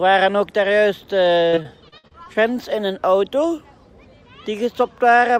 waren ook daar juist eh, fans in een auto die gestopt waren